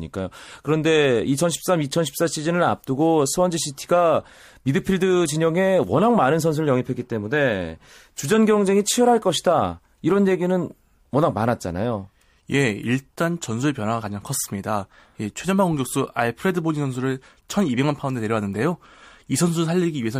거니까요. 그런데 2013-2014 시즌을 앞두고 스완지 시티가 미드필드 진영에 워낙 많은 선수를 영입했기 때문에 주전 경쟁이 치열할 것이다. 이런 얘기는 워낙 많았잖아요. 예, 일단 전술 변화가 가장 컸습니다. 예, 최전방 공격수 알프레드 보니 선수를 1200만 파운드 내려왔는데요. 이 선수 살리기 위해서